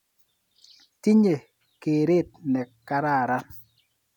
Tinye keret ne kararan .